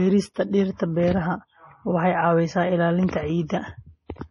beerista dhirta beeraha waxay caawisaa ilaalinta ciidda.